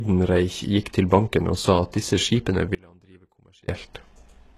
Heidenreich gikk til banken og sa at disse skipene kommersielt.